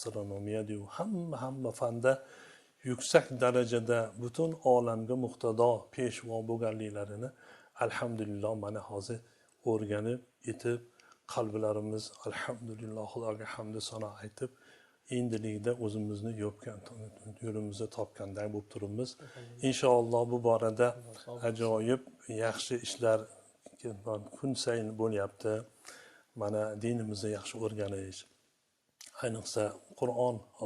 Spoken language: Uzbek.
astronomiyadayu hamma hamma fanda yuksak darajada butun olamga muqtado peshvo bo'lganliklarini alhamdulillah mana hozir o'rganib yetib qalblarimiz alhamdulillah xudoga hamdu sano aytib endilikda o'zimizni yopgan yo'limizni topganday bo'lib turibmiz inshaalloh bu borada ajoyib yaxshi ishlar kun sayin bo'lyapti mana dinimizni yaxshi o'rganish ayniqsa qur'on